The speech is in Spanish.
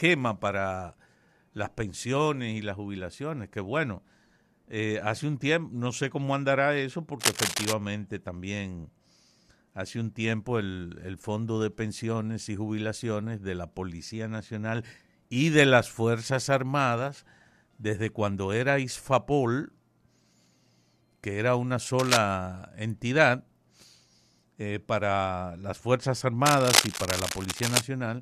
esquema para las pensiones y las jubilaciones, que bueno, eh, hace un tiempo, no sé cómo andará eso, porque efectivamente también hace un tiempo el, Fondo de Pensiones y Jubilaciones de la Policía Nacional y de las Fuerzas Armadas, desde cuando era ISFAPOL, que era una sola entidad, eh, para las Fuerzas Armadas y para la Policía Nacional,